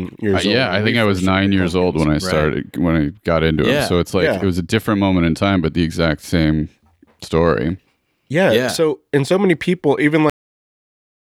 years uh, old. Yeah, I think I was nine years old when I started right. when I got into yeah. it. So it's like yeah. it was a different moment in time, but the exact same story. Yeah, yeah. So and so many people, even like years